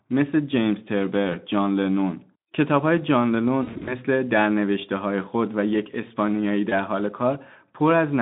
مثل جیمز تربر، جان لنون کتاب های جان لنون مثل در نوشته های خود و یک اسپانیایی در حال کار پر از